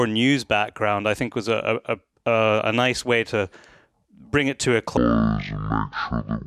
news background i think was a, a, a, a nice way to bring it to a close and make sure that